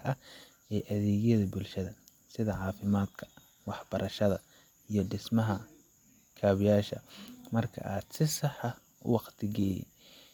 u ah adeegyada bulshada, sida caafimaadka, waxbarashada, iyo dhismaha kaabayaasha. Marka aad si sax ah oo